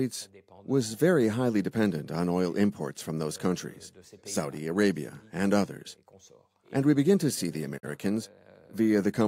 States was very highly dependent on oil imports from those countries, Saudi Arabia and others. And we begin to see the Americans, via the